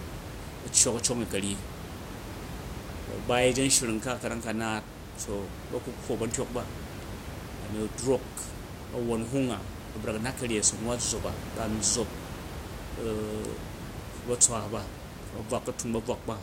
a̱ ccok a̱ congika̱ryi bai a̱jenshring ka ka̱ram ka naat so ba̱ku̱kkwo ba̱ntyok ba a̱nu drok nhung a wwon nhung a abra̱k a̱nat ka̱ryi a̱ su nwwa zzop a ban zzop u̱ batswa ba ban tung ba̱bvwak ba